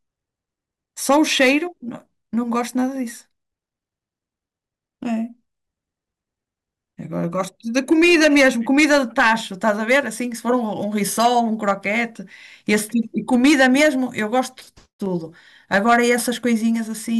só o cheiro, não, não gosto nada disso. É. Agora gosto da comida mesmo, comida de tacho, estás a ver? Assim, se for um, um rissol, um croquete, esse tipo de comida mesmo, eu gosto de tudo. Agora essas coisinhas assim,